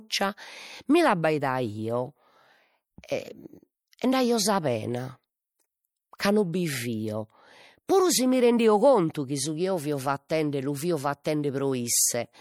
doccia, mi l'abbaidaio e e nd'aio sa pena, ca non bi fio, puru si mi rendio contu chi su chi eo fio fattende lu fio fattende pro isse,